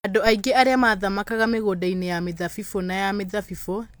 Andũ aingĩ arĩa mathamakaga mĩgũnda-inĩ ya mĩthabibũ na ya mĩthabibũ